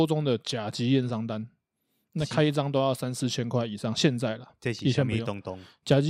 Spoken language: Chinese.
中的甲级验伤单，那开一张都要三四千块以上。现在了，这几千米东东，甲级